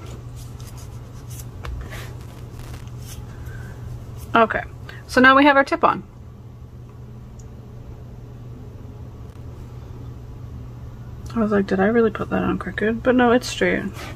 Okay, so now we have our tip on. I was like, did I really put that on crooked? But no, it's straight.